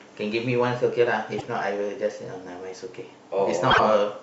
can give me also okay lah if not I will just ya never mind it's okay